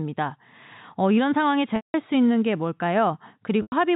있습니다. 어, 이런 상황에 제가 할 수 있는 게 뭘까요? 그리고 합의